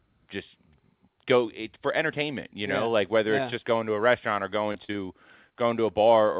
just go it, for entertainment. You know, Yeah. like whether Yeah. it's just going to a restaurant or going to going to a bar or